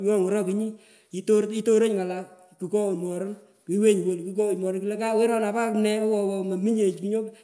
nyongorokunyi itoronyi ngala kukoghite morun iwenyi wolu kukoghoch morun, kio pa wera po kakumne awowowo mominye chi